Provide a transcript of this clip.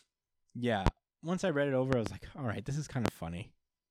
yeah, once I read it over, I was like, all right, this is kind of funny.